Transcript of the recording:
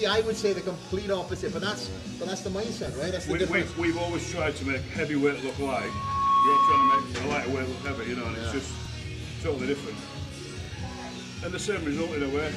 I would say the complete opposite, but that's but that's the mindset, right? That's the we, difference. We, we've, always tried to make heavyweight look light. You're trying to make a lighter weight look heavy, you know, and yeah. it's just totally different. And the same result in a way,